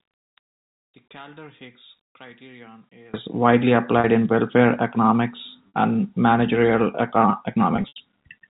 The Kaldor-Hicks criterion is widely applied in welfare economics and managerial economics.